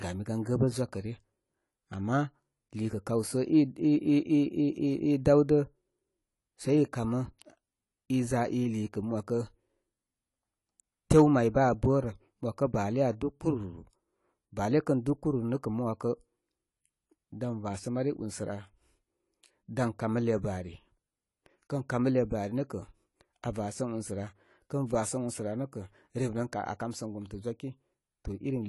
Gami gan gəbəl zwakə ryə. Ama lúkə kaw sə i i, i, i, i, i, i, daw də sə i, kamə i za i lii kə mə ‘wakə tew may bə aa bərə mə ‘wakə bal le aa dú kpur bəle kən dú kpur nə kə dan vasə mari unsə rə aa. dan kamə le bari kən kamə le bari nə kə ava səm únsə rə aa. Kən vasəm únsərə aa nə kə rem kam, aa kamsəm gomtə zwaki to irim